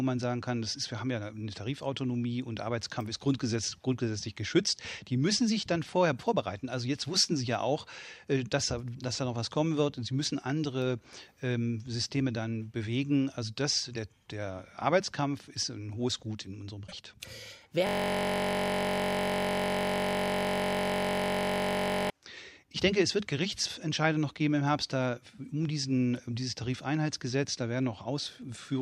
man sagen kann, das ist, wir haben ja eine Tarifautonomie und Arbeitskampf ist grundgesetz, grundgesetzlich geschützt. Die müssen sich dann vorher vorbereiten. Also jetzt wussten sie ja auch, äh, dass, da, dass da noch was kommen wird und sie müssen andere ähm, Systeme dann bewegen. Also das, der, der Arbeitskampf ist ein hohes Gut in unserem Recht. Wer Ich denke, es wird Gerichtsentscheide noch geben im Herbst da um, diesen, um dieses Tarifeinheitsgesetz. Da werden noch